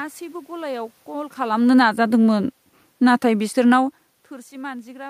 गासैबो गलायाव कल खालामनो नाजादोंमोन, नाथाय बिसोरनाव थोरसि मानजिग्रा